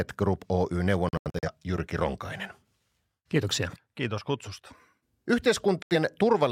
Group Oy neuvonantaja Jyrki Ronkainen. Kiitoksia. Kiitos kutsusta. Yhteiskuntien